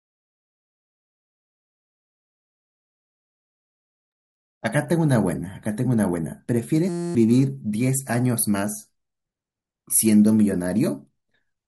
Acá tengo una buena, acá tengo una buena. ¿Prefieres vivir 10 años más siendo millonario?